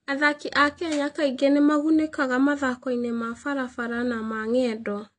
Athaki a Kenya kaingĩ nĩ magunĩkaga mathaako-inĩ ma barabara na ma ng'endo.